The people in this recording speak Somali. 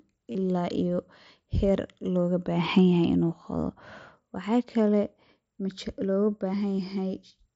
ilaa iyo heer loga bahan yahay inuu qodo. Waxaa kale loga bahan yahay